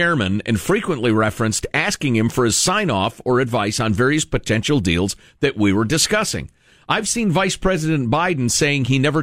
chairman, and frequently referenced asking him for his sign off or advice on various potential deals that we were discussing. I've seen Vice President Biden saying he never